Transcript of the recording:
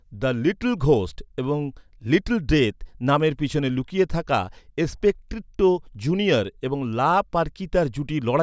the little ghost' এবং 'little death' নামের পেছনে লুকিয়ে এস্পেকট্রিটো জুনিয়র এবং লা পারকিতার জুটি লড়াই